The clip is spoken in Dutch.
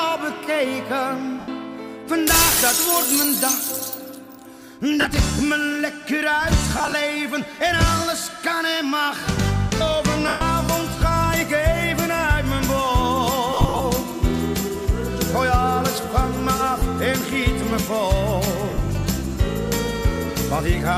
al bekeken, vandaag dat wordt mijn dag. Dat ik me lekker uit ga leven en alles kan vol. Want ik hou